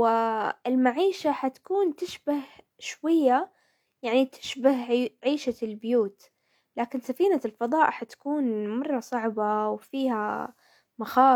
المعيشة، وحتكون تشبه شوية تشبه عيشة البيوت، لكن سفينة الفضاء تكون مرة صعبة وفيها